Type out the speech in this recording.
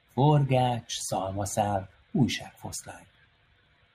forgács, szalmaszál, újságfoszlány.